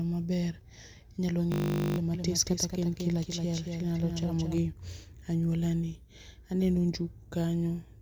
maber tinyalo matis kata kaen kilo achiel tinyalo chamo gi anyuola ni. Aneno njugu kanyo